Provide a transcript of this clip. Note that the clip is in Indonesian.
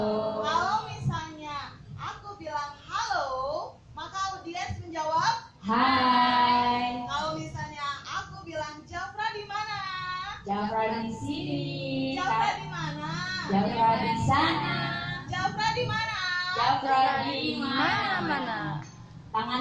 kalau misalnya aku bilang halo maka audiens menjawab hai Jafra di sini. Jafra di mana? Jafra di sana. Jafra di mana? Jafra di mana-mana. Tangannya